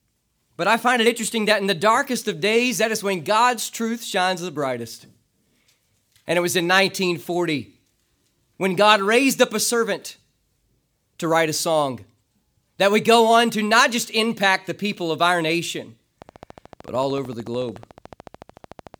But I find it interesting that in the darkest of days, that is when God's truth shines the brightest. And it was in 1940 when God raised up a servant to write a song that would go on to not just impact the people of our nation, but all over the globe.